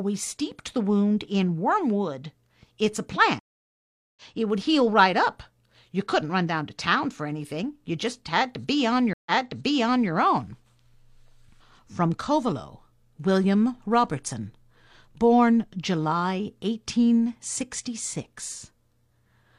always steeped the wound in wormwood it's a plant. It would heal right up. You couldn't run down to town for anything. You just had to be on your own. From Covelo, William Robertson, born July 1866.